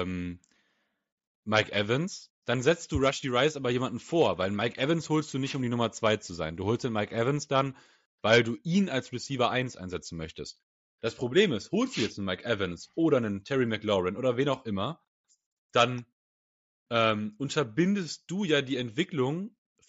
ähm, Mike Evans, dann setzt du Rushdie Rice aber jemanden vor, weil Mike Evans holst du nicht, um die Nummer zwei zu sein. Du holst den Mike Evans dann, weil du ihn als Receiver eins einsetzen möchtest. Das Problem ist, holst du jetzt einen Mike Evans oder einen Terry McLaurin oder wen auch immer, dann ähm, unterbindest du ja die Entwicklung